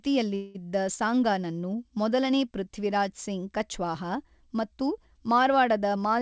ಸ್ಥಿತಿಯಲ್ಲಿದ್ದ ಸಾಂಗಾನನ್ನು ಮೊದಲನೇ ಪೃಥ್ವಿರಾಜ್ ಸಿಂಗ್ ಕಛ್ವಾಹಾ ಮತ್ತು ಮಾರ್ವಾಡದ